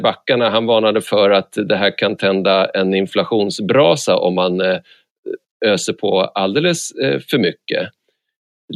backarna. Han varnade för att det här kan tända en inflationsbrasa om man öser på alldeles för mycket